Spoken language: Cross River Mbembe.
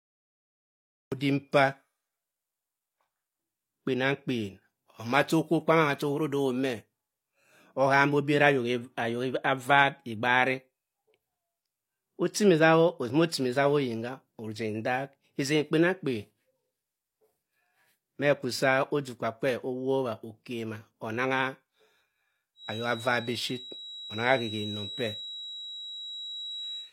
odimpa kpenamkpen or macha oho kwamaam macha ohorodo owop me ohambi obera ayok avarr igbari ochimi zak owop osima achini zak oyin ga ezen kpenamkpen me kwu sa ojukwa kwe owowa okemma onanga ayok avarr biphir anang ahehen-nang pe,